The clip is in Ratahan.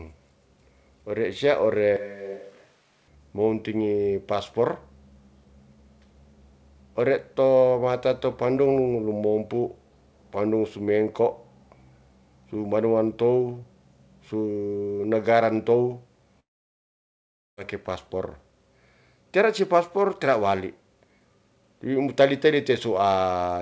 Ore sia ore mo wuntingi paspor, ore to wata to pandungu wu lumompu, pandungu sumengko su banuan tow, su negaran tow, mamake paspor. Tera si paspor tera wali wi mutali tede te sua,